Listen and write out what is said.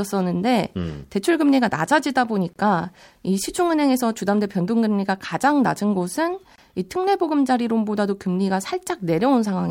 느껴졌었는데 음. 대출 금리가 낮아지다 보니까 이 시중은행에서 주담대 변동 금리가 가장 낮은 곳은 이 특례 보금자리론보다도 금리가 살짝 내려온